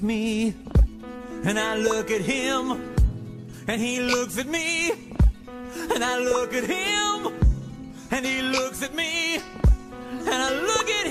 me, and I look at him, and he looks at me, and I look at him, and he looks at me.